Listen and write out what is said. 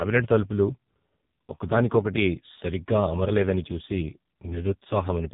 Cabinet తలుపులు ఒక దానికొకటి సరిగ్గా అమరలేదని చూసి నిరుత్సాహమనిపించింది.